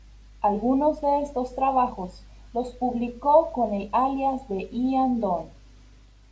Algunos de estos trabajos los publicó con el alias de "Ian Don".